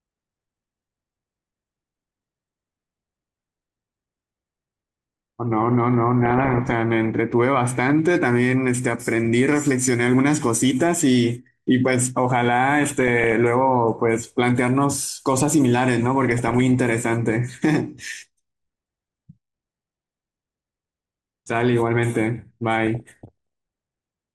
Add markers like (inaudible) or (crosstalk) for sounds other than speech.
No, no, no, nada, o sea, me entretuve bastante, también este, aprendí, reflexioné algunas cositas y, y pues ojalá este, luego pues plantearnos cosas similares, ¿no? Porque está muy interesante. (laughs) Sale igualmente, bye.